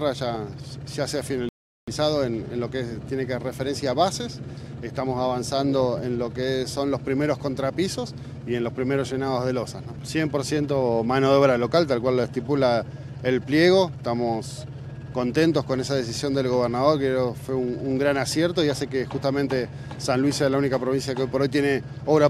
ya, se ha finalizado en, lo que tiene que referencia a bases. Estamos avanzando en lo que son los primeros contrapisos y en los primeros llenados de losas. 100% mano de obra local, tal cual lo estipula el pliego. Estamos contentos con esa decisión del gobernador, que fue un, gran acierto y hace que justamente San Luis sea la única provincia que por hoy tiene obra